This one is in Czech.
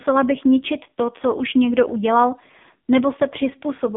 Musela bych ničit to, co už někdo udělal, nebo se přizpůsobovat